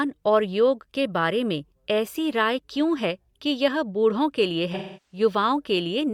और योग के बारें में ऐसी राय क्यों है कि यह बूढ़ों के लिए है युवाओं के लिए